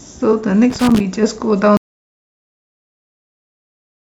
so the next one we just go down